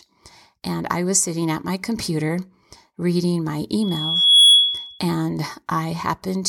and I was sitting at my computer reading my email. And I happened